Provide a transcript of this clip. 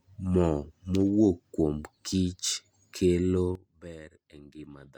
Moo mowuok kuom kiny kelo ber e ngima